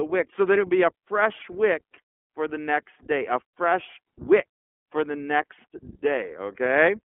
wick so that it would be a fresh wick for the next day, a fresh wick for the next day. Okay,